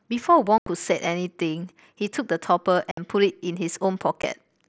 before Wong could say anything he took the topper and put it in his own pocket